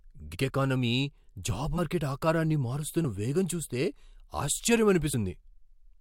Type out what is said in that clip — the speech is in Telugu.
గిగ్ ఎకానమీ జాబ్ మార్కెట్ ఆకారాన్ని మారుస్తున్న వేగం చూస్తే ఆశ్చర్యమనిపిస్తుంది.